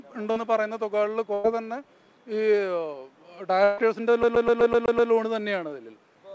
കിട്ടാനുണ്ടെന്ന് പറയുന്ന തുകകളിൽ കുറേ തന്നെ ഈ ഡയറക്ടേഴ്സിൻ്റെ ലോൺ തന്നെയാണ് അതിൽ